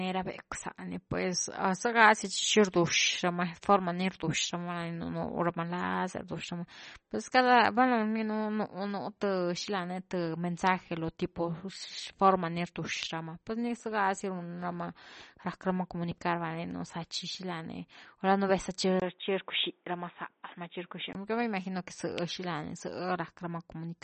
ra becw za ni pues ah zega si chi, chi rdux rama forma ni rdux rama, nú rama nlazias rdux rama pues cada, valna rninu nú-nú th xini la ni th mensaje lo tipo, forma ni rdux rama pues ni zega zy run rama rack rama comunicar nare za chi xini la ny gula nú vez za chi-chi rcuxi rama zá rama, chi ruxima, yo me imagino que zëh xila ni zë rack rama comunicar